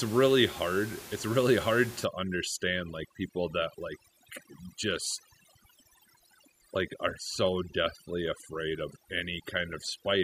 really hard it's really hard to understand like people that like just like are so deathly afraid of any kind of spider